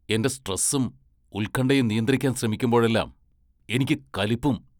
എന്റെ സ്ട്രെസ്സും ഉൽകണ്ഠയും നിയന്ത്രിക്കാൻ ശ്രമിക്കുമ്പഴെല്ലാം എനിക്ക് കലിപ്പും,